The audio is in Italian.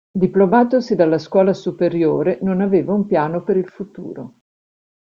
Diplomatosi dalla scuola superiore, non aveva un piano per il futuro.